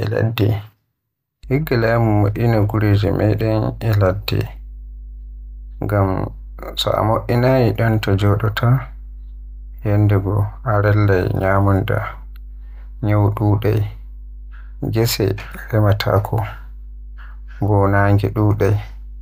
e ladde. Igga laamu mo'ina gureje meden e ladde ngam, so a mo'inaay don to jodotoda yandego a rellay nyamunda, nyawu dudai, gese remaatako, bo nannage dudai.